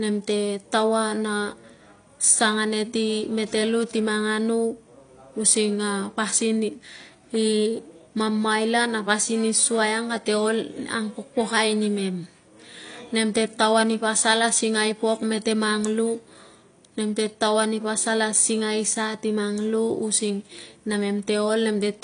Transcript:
nem te taoa na sang ane ti mete lu ti mang anu using a pasin i mamaila na pasin i suai ang kate ol angpokpokai nimem. Nem te taoa ni pasal a singai pok mete mang lu, nemte taoa ni pasal a singai sa ti mang lu using namem te ol, namem te